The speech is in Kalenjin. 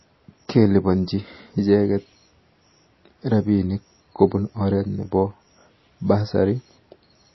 kelibannji rapisheek eng oret ap bursary